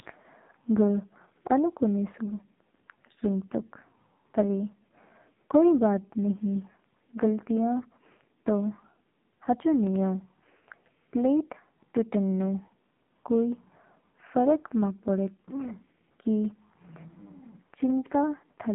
ग आनु कोनेसु रिंगतोक अरे, कोई बात नहीं, गलतियाँ तो हाचो नियो। प्लेट टूटेनो कोई फर्क मा पोडेच। कि चिंता था